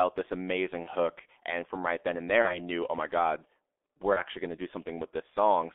out this amazing hook. And from right then and there, knew, oh my God, we're actually going to do something with this song,